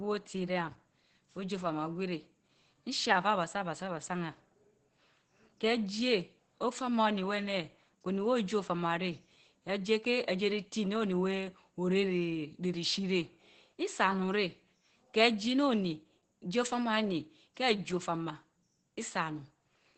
ogwi tii reh an, ojo fama gwi reh, nsha feh abaasan abaasan neh keh jie ofama nii weh neh, oni weh ojo fama reh, ejie keh ejie jiiti non oni weh oreh reeh reh ishi reh isan onun reh keh jii noo nii, jie ofama oni, keh jo ofama, isa onun.